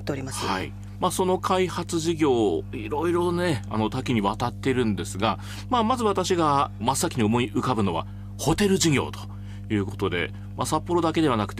ております。はいまあ、その開発事業いろいろねあの多岐にわたってるんですが、まあ、まず私が真っ先に思い浮かぶのはホテル事業ということで、まあ、札幌だけではなくて